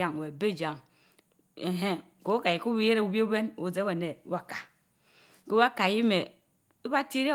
Diwan gwi weh beh Jia, tko tka itembne yie abie olien teheen ozeh wéy anén wa ká, ko wa ka iyie méh, iba ti o